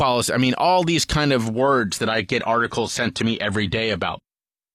policy. I mean, all these kind of words that I get articles sent to me every day about.